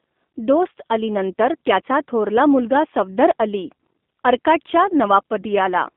दोस्तअलीनंतर त्याचा थोरला मुलगा सफदरअली, अर्काटच्या नवाबपदी आला.